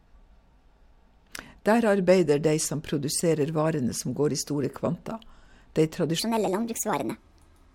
Der arbeider dei som produserer varene som går i store kvanta, dei tradisjonelle landbruksvarene.